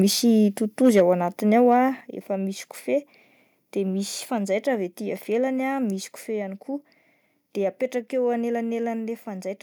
misy totozy ao anaty ao efa misy kofehy de misy fanjaitra avy aty ivelany ah misy kofehy ihany koa, de apetraka eo anelan'elan'ilay fanjaitra